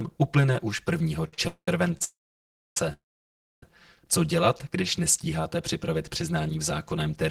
uplyne už 1. července. Co dělat, když nestíháte připravit přiznání v zákonném